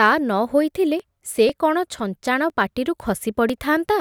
ତା ନ ହୋଇଥିଲେ ସେ କ’ଣ ଛଞ୍ଚାଣ ପାଟିରୁ ଖସିପଡ଼ିଥାନ୍ତା ।